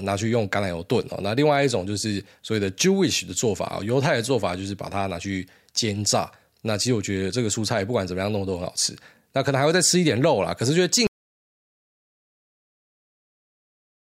拿去用橄榄油炖哦。那另外一种就是所谓的 Jewish 的做法，犹太的做法，就是把它拿去煎炸。那其实我觉得这个蔬菜不管怎么样弄都很好吃。那可能还会再吃一点肉啦，可是就尽